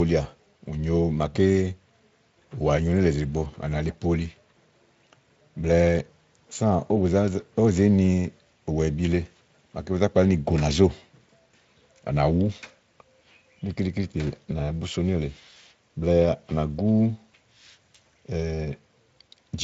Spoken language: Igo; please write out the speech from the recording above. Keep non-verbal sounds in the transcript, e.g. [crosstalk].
polià ù nyo màaké ùwà nyòo nélèe ìzì ɖìigbo à nà yili poli blɛ̀ɛ sãã ówo bù zé ni ùwàèbi le màa bu zá kpalí ni gònàzóò à nà wú ɖiki ɖíkí ɖíkí à búso nélèe blɛ̀ɛ à nà gú [hesitation] jì